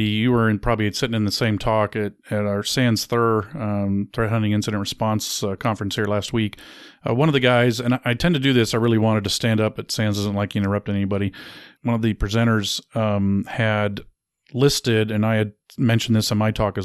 you were in, probably sitting in the same talk at, at our SANS THIR um, threat hunting incident response uh, conference here last week. Uh, one of the guys, and I, tend to do this, I really wanted to stand up, but Sans doesn't like interrupting anybody. One of the presenters um, had listed and I had mentioned this in my talk as